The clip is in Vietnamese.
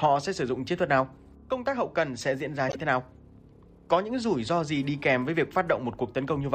họ sẽ sử dụng chiến thuật nào? Công tác hậu cần sẽ diễn ra thế nào? Có những rủi ro gì đi kèm với việc phát động một cuộc tấn công như